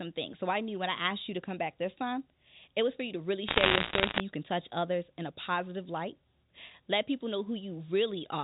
some things. So I knew when I asked you to come back this time, it was for you to really share your story so you can touch others in a positive light. Let people know who you really